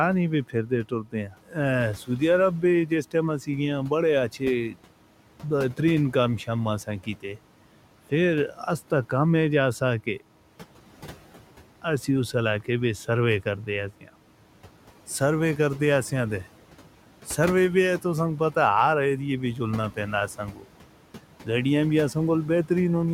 رانی میں پھر دے دو دے یار آپ بھیجے تھے۔ مرثیہ بڑے۔ اچھے دِن کام شایما سنگیت استغاثہ کے شیو سینا کے بیچ سروے کر دے۔ اکھیاں سروے کر دیا سے آدھے سر میں بھی ہے تو سَمدا آ رہی تھی۔ بچھڑنا پہنا ساڑیاں سنبھل بہترین